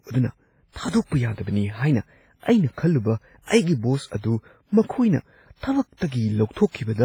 ꯑꯗꯨꯅ ꯊꯥꯗꯣꯛꯄ ꯌꯥꯗꯕꯅꯤ ꯍꯥꯏꯅ ꯑꯩꯅ ꯈꯜꯂꯨꯕ ꯑꯩꯒꯤ ꯕꯣꯁ ꯑꯗꯨ ꯃꯈꯣꯏꯅ ꯊꯕꯛꯇꯒꯤ ꯂꯧꯊꯣꯛꯈꯤꯕꯗ